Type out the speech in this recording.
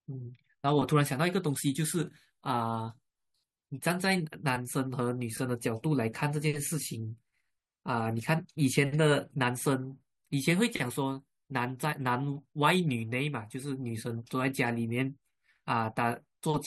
嗯，然后我突然想到一个东西，就是啊、你站在男生和女生的角度来看这件事情啊、你看以前的男生，以前会讲说男在男外女内嘛，就是女生都在家里面啊、打做